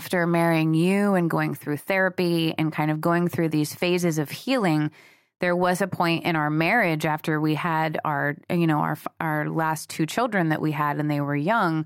after marrying you and going through therapy and kind of going through these phases of healing, there was a point in our marriage after we had our, you know, our our last two children that we had, and they were young.